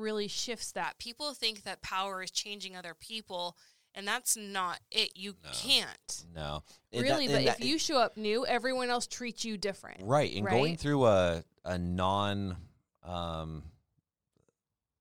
really shifts that. People think that power is changing other people. And that's not it. You no, can't. No. And really, that, but that, if you show up new, everyone else treats you different. Right. And right? going through a, a non um,